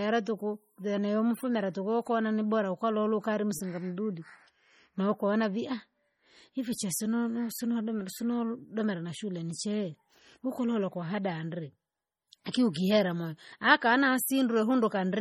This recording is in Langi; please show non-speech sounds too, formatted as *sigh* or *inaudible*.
hera tuku, vene umufumire tuku yokona ni bora ukalolo ukali msinga vidudi nokona vii *hesitation* hivi chesinono sinodomera sinouli domera nashure nichee, ukolola ukwahada ndree lakini ukihera mwe akana sindrwe hundu kandri